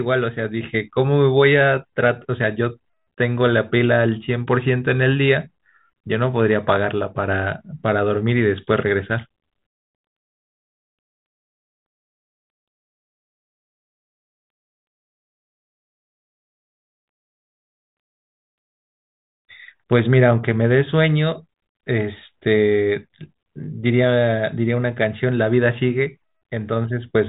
igual, o sea, dije, ¿cómo me voy a tratar? O sea, yo tengo la pila al 100% en el día, yo no podría pagarla para para dormir y después regresar. Pues mira, aunque me dé sueño, este, diría, diría una canción, La vida sigue. Entonces, pues